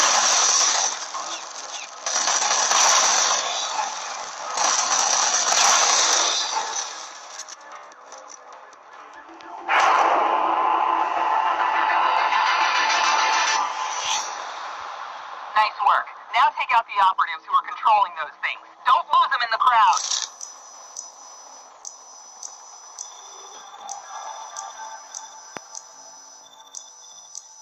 Nice work. Now take out the operatives who are controlling those things. Don't lose them in the crowd.